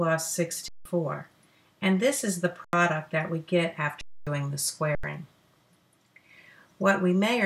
plus 64. And this is the product that we get after doing the squaring. What we may or